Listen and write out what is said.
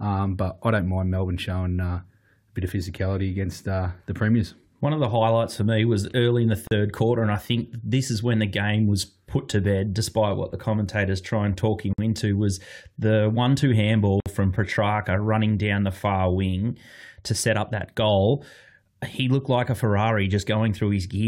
Um, but I don't mind Melbourne showing uh, a bit of physicality against uh, the Premiers. One of the highlights for me was early in the third quarter, and I think this is when the game was put to bed, despite what the commentators try and talk you into, was the one-two handball from Petracca running down the far wing to set up that goal he looked like a Ferrari just going through his gears